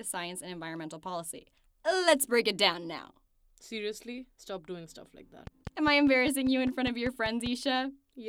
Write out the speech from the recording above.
science and environmental policy. Let's break it down now. Seriously? Stop doing stuff like that. Am I embarrassing you in front of your friends, Isha? Yep.